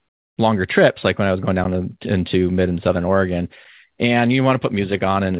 longer trips like when i was going down into mid and southern oregon and you want to put music on and